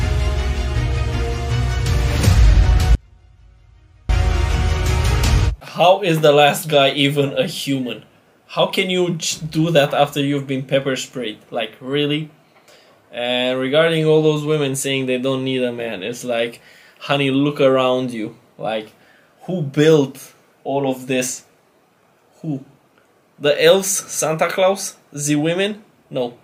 how is the last guy even a human? How can you do that after you've been pepper sprayed? Like, really? And regarding all those women saying they don't need a man, it's like, honey, look around you. Like, who built all of this? Who? The elves? Santa Claus? The women? No.